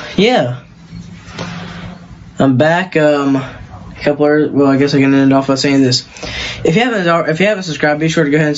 yeah, I'm back. Um, a couple Well, I guess I can end off by saying this. If you haven't if you haven't subscribed, be sure to go ahead and